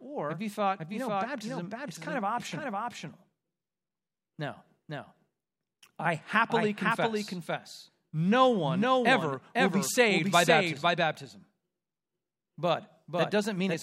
Or have you thought, you know, baptism, it's kind of optional? No. I happily confess no one ever will be saved by baptism. But that